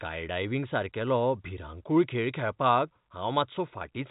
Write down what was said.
skydiving सारकिलो भिरांकूळ खेळ खेळपाक हांव मात्सो फाटींच